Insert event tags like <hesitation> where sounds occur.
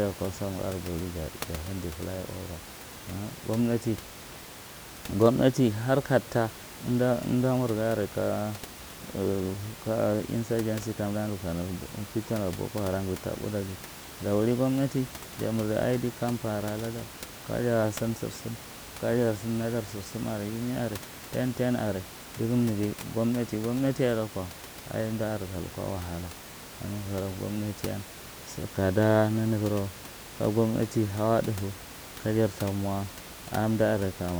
ga wuri ja, ja handa fly over. gomnati gomnati har kata, amdamur ga are ka <hesitation> kata insurgency ka piting book haram ga unda, nda wuri gomnati ja marda idp camp are aladar, kaja san sarsam, kaja sa nadir sarsam are, yimi are, tenten are, dugun nda gomnati. Gomnaatiyan waka ai amdo are ta lukwa wahala. Ka nagan, gomaatiyan sy kada nanagora ka gomnati hau a dafa, kaja ta mwa a amda are are, ka